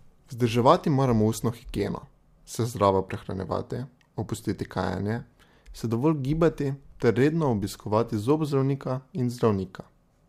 Vzdrževati moramo ustno higieno, se zdravo prehranjevati, opustiti kajenje, se dovolj gibati ter redno obiskovati zobozdravnika in zdravnika.